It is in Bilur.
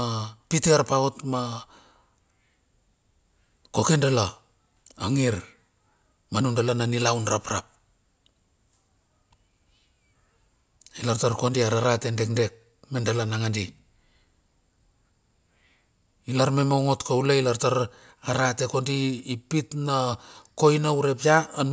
a pite ar pa ot ma kokedalo angir manudalana nilaun raprap. Ilar tar kondi ararate dekdek me dala nangadi. I lar me mong ot kaule i lar tar a rate kondi. I pit na koina urep ia